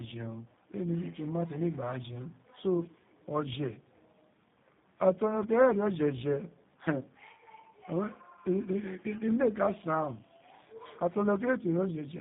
ferun ee ne eju to ma ti ene ee gba jerun so, oje ira ti onoiren ee ri oje je in o ee ka san o ira ti olobiren ee te ri oje fe